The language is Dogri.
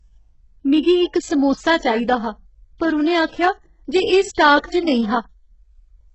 मिगी इक समोसा चाहिदा हा पर उ'नें आखेआ जे एह् स्टाक च नेईं हा।